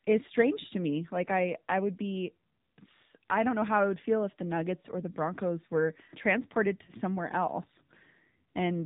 is strange to me. Like I I would be I don't know how I would feel if the Nuggets or the Broncos were transported to somewhere else and